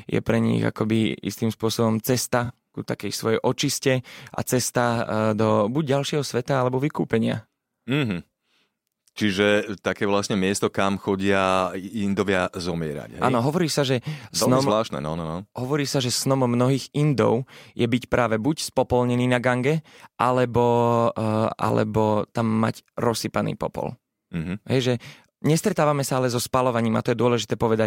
je pre nich akoby istým spôsobom cesta ku takej svojej očiste a cesta e, do buď ďalšieho sveta alebo vykúpenia. Mm-hmm. Čiže také vlastne miesto, kam chodia Indovia zomierať. Hej? Áno, hovorí sa, že snom, zvláštne, no, no, no. hovorí sa, že snom mnohých Indov je byť práve buď spopolnený na gange, alebo, e, alebo tam mať rozsypaný popol. Mm-hmm. Hej, že Nestretávame sa ale so spalovaním, a to je dôležité povedať,